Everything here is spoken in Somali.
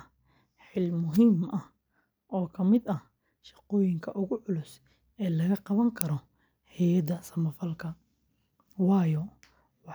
xil muhiim ah oo ka mid ah shaqooyinka ugu culus ee laga qaban karo hay’adaha samafalka, waayo